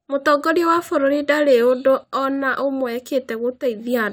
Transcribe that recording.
Mũtongoria wa bũrũri ndarĩ ũndũ o na ũmwe eekĩte gũteithia